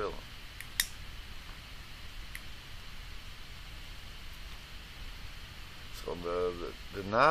beelden. De, de, de